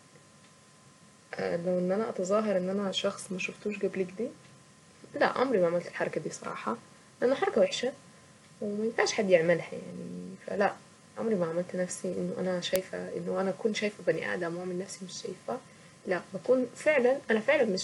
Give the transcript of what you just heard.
لو ان انا اتظاهر ان انا شخص ما شفتوش قبل كده لا عمري ما عملت الحركة دي الصراحة لانه حركة وحشة وما ينفعش حد يعملها يعني فلا عمري ما عملت نفسي انه انا شايفة انه انا اكون شايفة بني ادم واعمل نفسي مش شايفاه لا بكون فعلا انا فعلا مش